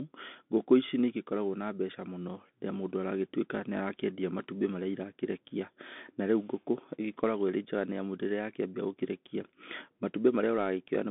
ngũkũ ici nĩ igĩkoragwo na mbeca mũno rĩrĩa mũndũ aragĩtuĩka nĩ arakĩendia matumbĩ marĩa irakĩrekia, na rĩu ngũkũ nĩ ĩkoragwo ĩkĩrĩ njega amu rĩrĩa yakĩambia gũkĩrekia, matumbĩ marĩa ũrakĩoya